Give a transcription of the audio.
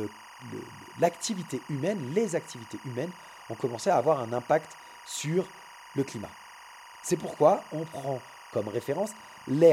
l'activité humaine, les activités humaines ont commencé à avoir un impact sur le climat. C'est pourquoi on prend comme référence l'ère